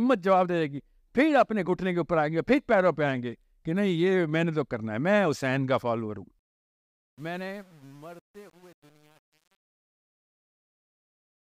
हिम्मत जवाब दे जाएगी फिर अपने घुटने के ऊपर आएंगे फिर पैरों पर आएंगे कि नहीं ये मैंने तो करना है मैं हुसैन का फॉलोअर हूँ मैंने मरते हुए दुनिया से जाने का बहाना